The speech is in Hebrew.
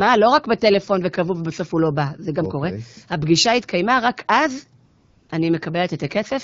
לא רק בטלפון וקבעו ובסוף הוא לא בא, זה גם okay. קורה. אוקיי. הפגישה התקיימה, רק אז אני מקבלת את הכסף